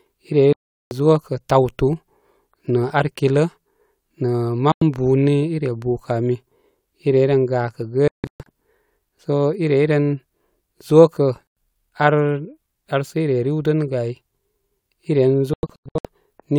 i reyren zokə tawtu, nə ar kilə nə mam buni i re bukə ami i rey ren gokə gərigə sə i rey renzo kə ar ar sə i re widənəgə ai i ren zokə bə